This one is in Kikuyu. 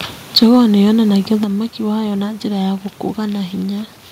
Njogoo nĩ yonanagia ũthamaki wayo na njĩra ya gũkũga na hinya.